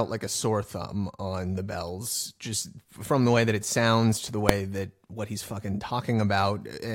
like a sore thumb on the bells, just from the way that it sounds to the way that what he's fucking talking about and